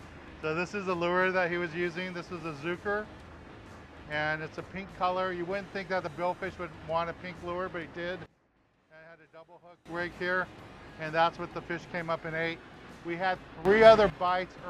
So this is the lure that he was using. This is a Zuker, and it's a pink color. You wouldn't think that the billfish would want a pink lure, but he did. And it had a double hook rig here, and that's what the fish came up and ate. We had three other bites